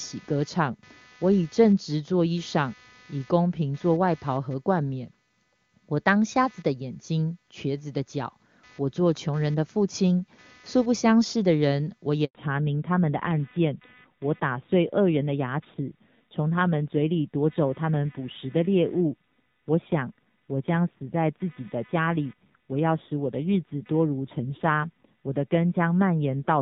喜歌唱。我以正直做衣裳，以公平做外袍和冠冕。我当瞎子的眼睛，瘸子的脚。我做穷人的父亲，素不相识的人，我也查明他们的案件。我打碎恶人的牙齿，从他们嘴里夺走他们捕食的猎物。我想，我将死在自己的家里。我要使我的日子多如尘沙，我的根将蔓延到